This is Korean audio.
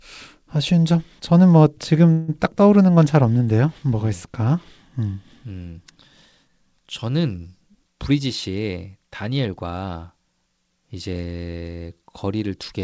아쉬운 점? 저는 뭐 지금 딱 떠오르는 건 잘 없는데요. 뭐가 있을까? 음. 음. 저는 브리짓이 다니엘과 이제 거리를 두게